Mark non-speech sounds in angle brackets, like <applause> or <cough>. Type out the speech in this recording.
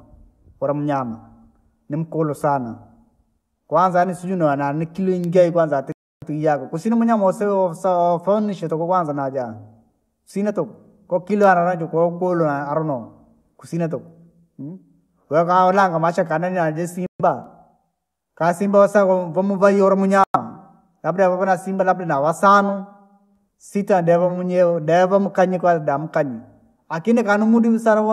kula mnyama nimkulu sana, kwanza yaani sijui nona nikilinge kwanza atite iyako kusina umunyama usio usao ufanishe tuku kwanza naja. Sina tuku, koo kira alalagi koo ukulo a- aruno, kusina tuku, <hesitation> wekaulanga maisha kanini aji simba, ka simba wosaka ko- komuvaie ulo munyama. Labda ugu na simba labda na wasano, sita devomunyeo devomukanye kwalda mukanye, lakini kana umudu musala